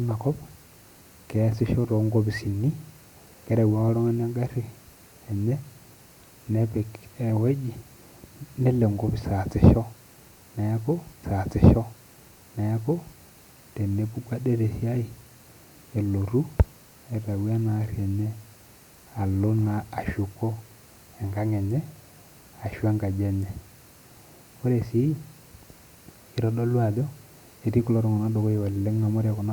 lenakop keesisho tonkopisini kereu ake oltung'ani engarri enye nepik ewoji nelo enkopis aasisho neeku tenepuku ade tesiai elotu aitau ena arri enye alo naa ashuko enkang enye ashu enkaji enye ore sii itodolu ajo etii kulo tung'anak dukuya oleng amu ore kuna